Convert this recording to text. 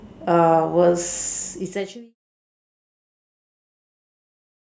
uh was is actually my sister's in law's ex